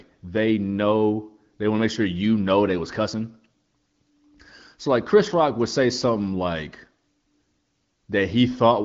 they know they want to make sure you know they was cussing. So like Chris Rock would say something like that he thought